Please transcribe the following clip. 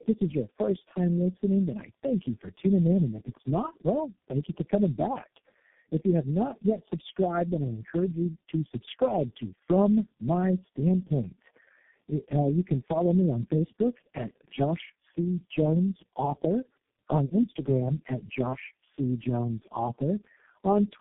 this is your first time listening, then I thank you for tuning in. And if it's not, well, thank you for coming back. If you have not yet subscribed, then I encourage you to subscribe to From My Standpoint. It, uh, you can follow me on Facebook at Josh C. Jones, author on Instagram at Josh C. Jones Author, on